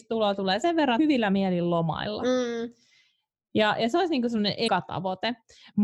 tuloa tulee sen verran, hyvillä mielin lomailla. Mm. Ja, ja se olisi niin kuin sellainen eka tavoite,